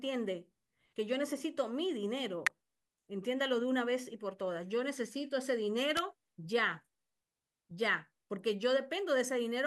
entiende que yo necesito mi dinero. Entiéndalo de una vez y por todas. Yo necesito ese dinero ya. Ya, porque yo dependo de ese dinero